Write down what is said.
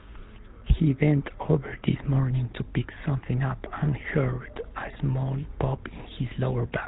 He bent over this morning to pick something up and heard a small pop in his lower back.